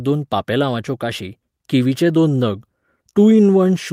दोन पांपेलावांच्यो काशी, किवीचे दोन नग, टू इन वन